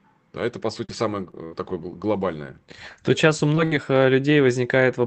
Да, это, по сути, самое э, такое глобальное. То сейчас у многих э, людей возникает